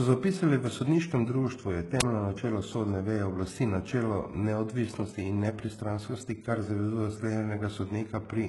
zapisali v sodniškem društvu, je temeljno načelo sodne veje oblasti načelo neodvisnosti in nepristranskosti, kar zavezuje slehernega sodnika pri